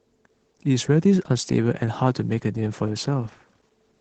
it's relatively unstable and hard to make a name for yourself